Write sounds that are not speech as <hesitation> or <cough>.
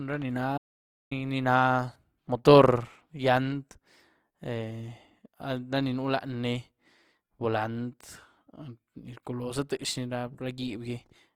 ra ní náh tiezhní, ní náh mootor, gyíant´, <hesitation> raní nú lanyní, bolant´, ní rculooza tiezhní ní názá ra gyieb´gí,